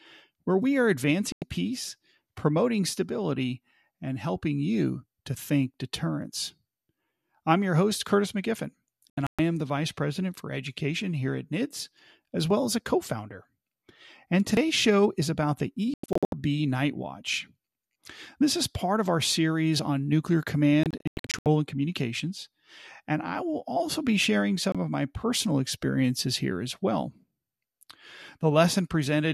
where we are advancing peace, promoting stability, and helping you to think deterrence. I'm your host, Curtis McGiffin, and I am the Vice President for Education here at NIDS, as well as a co founder. And today's show is about the E4B Night Watch. This is part of our series on nuclear command and control and communications, and I will also be sharing some of my personal experiences here as well. The lesson presented